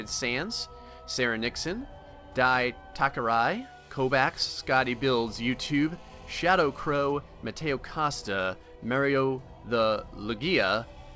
Sands, Sarah Nixon, Dai Takarai, Kovacs, Scotty Builds, YouTube, Shadow Crow, Mateo Costa, Mario the Lugia,